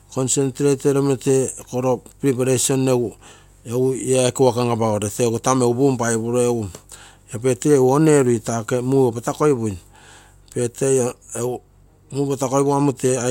egu tamu egu punpapuro. ia birthday egu on erui. taa mule egu patakoipui.